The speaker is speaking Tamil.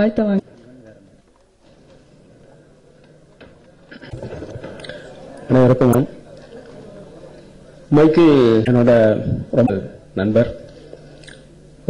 வாழ்த்த வாங்க அனைவருக்கும் வணக்கம் மைக்கேல் என்னோட ரொம்ப நண்பர்